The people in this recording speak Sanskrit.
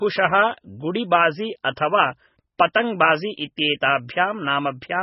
बहुशः गुडिबाज़ि अथवा पतङ्ग् बाज़ि इत्येताभ्यां नामभ्यां